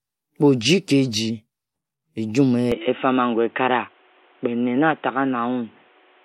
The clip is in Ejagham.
kpe oji ka eji, ejum efam aya ekara, крe nne na ataga na wun,